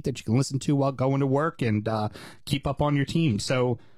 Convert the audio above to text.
that you can listen to while going to work and uh, keep up on your team. So,